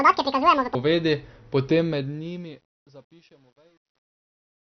podatke prikazujemo v povedi, potem med njimi zapišemo vejico, na konec pa